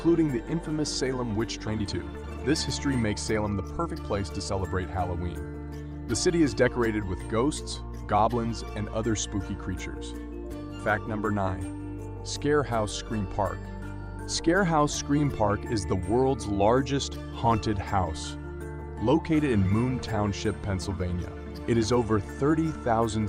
including the infamous Salem witch 1692. This history makes Salem the perfect place to celebrate Halloween. The city is decorated with ghosts, goblins, and other spooky creatures. Fact number 9. Scarehouse Scream Park Scarehouse Scream Park is the world's largest haunted house. Located in Moon Township, Pennsylvania, it is over 30,000